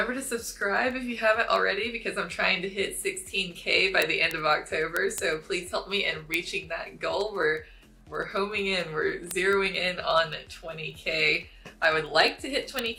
to subscribe if you haven't already because I'm trying to hit 16k by the end of October. So please help me in reaching that goal. We're we're homing in, we're zeroing in on 20k. I would like to hit 20k